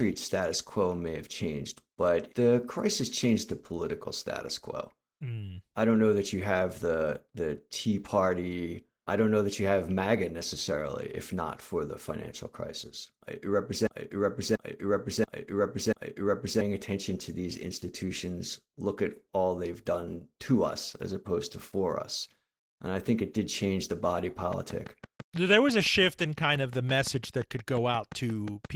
Street status quo may have changed, but the crisis changed the political status quo. Mm. I don't know that you have the the Tea Party. I don't know that you have MAGA necessarily, if not for the financial crisis. It represented paying attention to these institutions? Look at all they've done to us as opposed to for us. And I think it did change the body politic there was a shift in kind of the message that could go out to